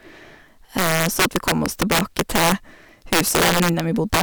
Så at vi kom oss tilbake til huset der venninna mi bodde.